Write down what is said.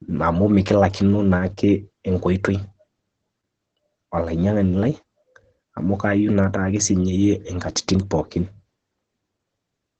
amu mekilaikino naake enkoitoi olainyiang'ani lai amu kaayieu naake siinye iyie inkatitin pookin.